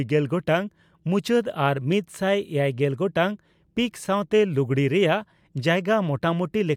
ᱛᱩᱨᱩᱭᱜᱮᱞ ᱜᱚᱴᱟᱝ ᱢᱩᱪᱟᱹᱫ ᱟᱨ ᱢᱤᱛ ᱥᱟᱭ ᱮᱭᱟᱭᱜᱮᱞ ᱜᱚᱴᱟᱝ ᱯᱤᱠ ᱥᱟᱣᱛᱮ ᱞᱩᱜᱲᱤ ᱨᱮᱭᱟᱜ ᱡᱟᱭᱜᱟ ᱢᱳᱴᱟᱢᱩᱴᱤ